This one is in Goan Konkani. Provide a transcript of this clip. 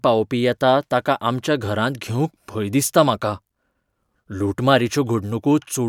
पावोवपी येता ताका आमच्या घरांत घेवंक भंय दिसता म्हाका. लुटमारीच्यो घडणुको